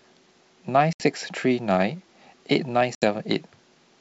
nine six three nine eight nine seven eight